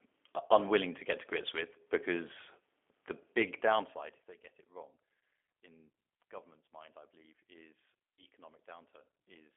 uh, unwilling to get to grips with because the big downside, if they get it wrong, in government's mind, I believe, is economic downturn, is